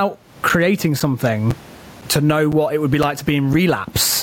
creating something to know what it would be like to be in relapse